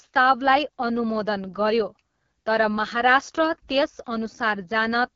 प्रस्तावलाई अनुमोदन गऱ्यो, तर महाराष्ट्र त्यसअनुसार जान